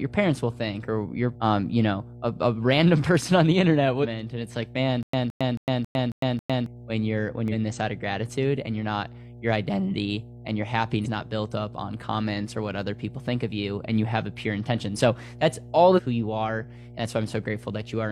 your parents will think or your um, you know a, a random person on the internet what comment and it's like man when you're when doing this out of gratitude and you're not your identity and your happiness not built up on comments or what other people think of you and you have a pure intention so that's all who you are and that's why i'm so grateful that you are